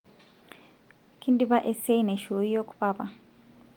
kindipa esiai naisho iyiok papa